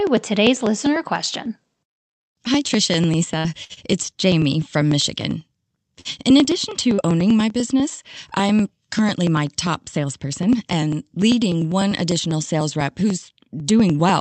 with today's listener question. Hi, Tricia and Lisa. It's Jamie from Michigan. In addition to owning my business, I'm currently my top salesperson and leading one additional sales rep who's doing well.